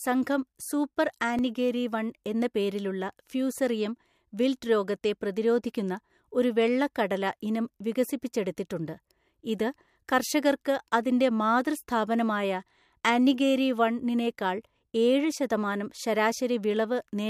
സംഘം 'super Annigeri one‍' എന്ന പേരിലുള്ള ഫ്യൂസെറിയം വിൽറ്റ്‌ രോഗത്തെ പ്രതിരോധിക്കുന്ന ഒരു വെള്ളക്കടല ഇനം വികസിപ്പിച്ചെടുത്തിട്ടുണ്ട്, ഇത് കർഷകർക്ക് അതിന്റെ മാതൃസ്ഥാപനമായ 'അന്നിഗേരി വണ്‍' നെക്കാൾ ഏഴു ശതമാനം ശരാശരി വിളവ്